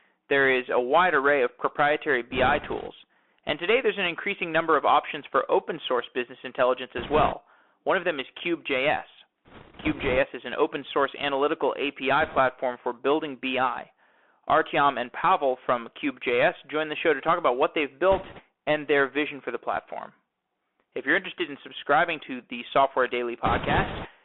There is a wide array of proprietary BI tools, and today there's an increasing number of options for open source business intelligence as well. One of them is CubeJS. CubeJS is an open source analytical API platform for building BI. Artyom and Pavel from CubeJS joined the show to talk about what they've built and their vision for the platform. If you're interested in subscribing to the Software Daily podcast,